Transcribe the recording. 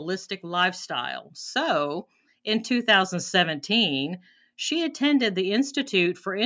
holistic lifestyle. So in 2017, she attended the Institute for